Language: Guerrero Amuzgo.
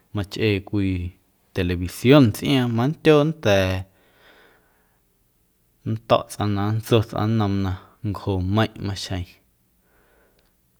machꞌee cwii televisión tsꞌiaaⁿ mandyo nnda̱a̱ nnto̱ꞌ tsꞌaⁿ na nntso tsꞌaⁿ nnoom na ncjomeiⁿꞌ maxjeⁿ